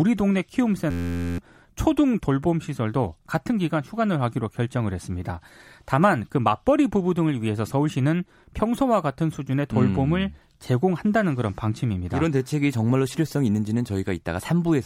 우리 동네 키움센터 초등 돌봄 시설도 같은 기간 휴관을 하기로 결정을 했습니다. 다만 그 맞벌이 부부 등을 위해서 서울시는 평소와 같은 수준의 돌봄을 음. 제공한다는 그런 방침입니다. 이런 대책이 정말로 실효성이 있는지는 저희가 이따가 3부에서